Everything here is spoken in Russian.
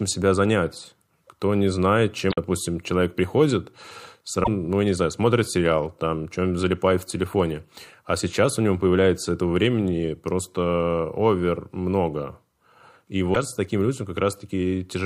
себя занять, кто не знает, чем допустим, человек приходит, с он, ну, я не знаю, смотрит сериал, там, чем залипает в телефоне. А сейчас у него появляется этого времени просто овер много. И кажется, таким людям как раз-таки тяжелее